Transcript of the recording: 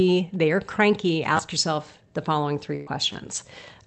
they are cranky, ask yourself the following three questions